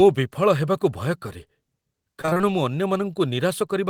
ମୁଁ ବିଫଳ ହେବାକୁ ଭୟ କରେ କାରଣ ମୁଁ ଅନ୍ୟମାନଙ୍କୁ ନିରାଶ